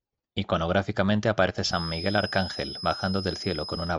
Iconográficamente aparece San Miguel Arcángel bajando del cielo con una